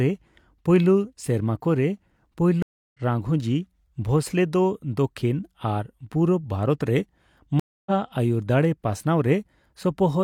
ᱯᱟᱹᱭᱞᱟᱹ ᱥᱮᱨᱢᱟ ᱠᱚᱨᱮ ᱯᱟᱹᱭᱞᱟᱹ ᱨᱟᱜᱷᱳᱡᱤ ᱵᱷᱳᱸᱥᱞᱮ ᱫᱚ ᱫᱚᱠᱷᱤᱱ ᱟᱨ ᱯᱩᱨᱩᱵ ᱵᱷᱟᱨᱚᱛ ᱨᱮ ᱟᱹᱭᱩᱨ ᱫᱟᱲᱮ ᱯᱟᱥᱱᱟᱣ ᱨᱮ ᱥᱚᱯᱚᱦᱚᱫ